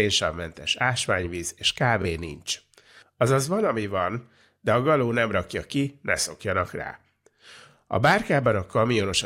szénsavmentes ásványvíz és kávé nincs. Azaz valami van, de a galó nem rakja ki, ne szokjanak rá. A bárkában a kamionos